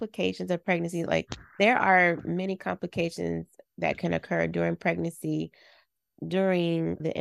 complications of pregnancy. Like there are many complications that can occur during pregnancy, during the